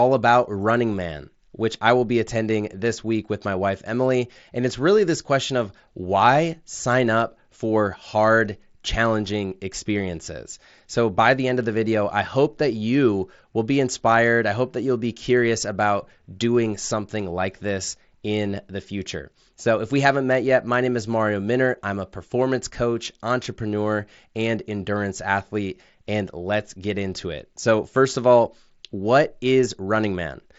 all about Running Man, which I will be attending this week with my wife Emily. And it's really this question of why sign up for hard, challenging experiences. So by the end of the video, I hope that you will be inspired. I hope that you'll be curious about doing something like this in the future. So, if we haven't met yet, my name is Mario Minnaert. I'm a performance coach, entrepreneur, and endurance athlete and let's get into it. So, first of all, what is Running Man?